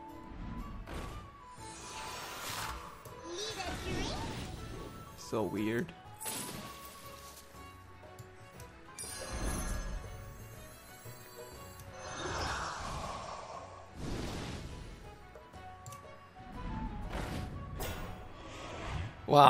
So weird. Wow,